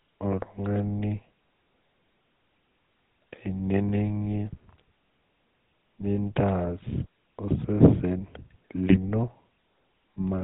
oltungani ainenengire nintas osesen lino